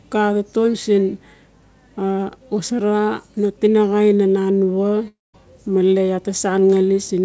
a tatom siin wasara no tinaxa in nan anua male iaa ta san ngali siin